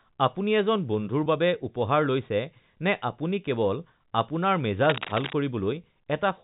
আপুনি এজন বন্ধুৰ বাবে উপহাৰ লৈছে, নে আপুনি কেৱল আপোনাৰ মেজাজ ভাল কৰিবলৈ এটা